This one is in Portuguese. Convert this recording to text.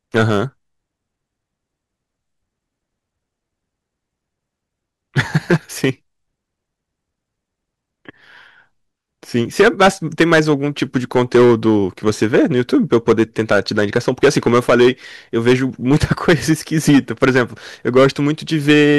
Aham, sim. Sim. Você as- tem mais algum tipo de conteúdo que você vê no YouTube pra eu poder tentar te dar indicação? Porque assim, como eu falei, eu vejo muita coisa esquisita. Por exemplo, eu gosto muito de ver